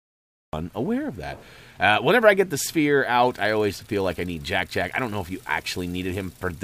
unaware of that. Uh, whenever I get the sphere out, I always feel like I need Jack Jack. I don't know if you actually needed him for this